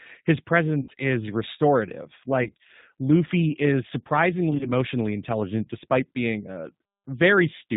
His presence is restorative. Like Luffy is surprisingly emotionally intelligent despite being uh, very